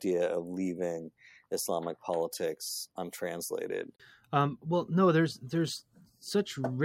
idea of leaving Islamic politics untranslated. Um, well, no, there's there's such rich